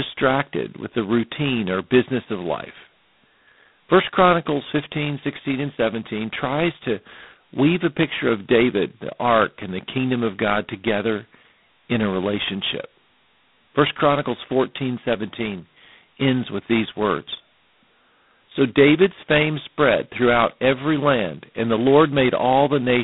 distracted with the routine or business of life. 1 Chronicles 15, 16, and 17 tries to weave a picture of David, the ark, and the kingdom of God together in a relationship. 1 Chronicles 14, 17 ends with these words So David's fame spread throughout every land, and the Lord made all the